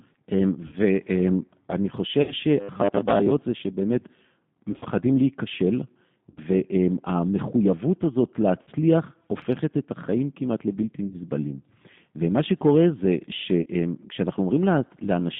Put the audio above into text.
אמ, ואני אמ, חושב שאחת הבעיות זה שבאמת מפחדים להיכשל, והמחויבות הזאת להצליח הופכת את החיים כמעט לבלתי נסבלים. ומה שקורה זה שכשאנחנו אומרים לאנשים,